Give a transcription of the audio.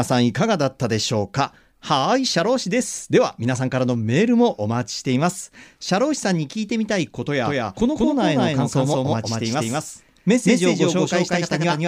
さんいかがだったでしょうか。はい、社労士です。では、皆さんからのメールもお待ちしています。社労士さんに聞いてみたいことや、このコーナーへの感想もお待ちしています。メッセージをご紹介した方には、